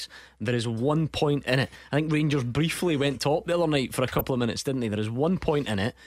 There is one point in it. I think Rangers briefly went top the other night for a couple of minutes, didn't they? There is one point in it.